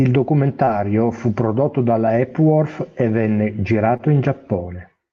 Il documentario fu prodotto dalla Hepworth e venne girato in Giappone.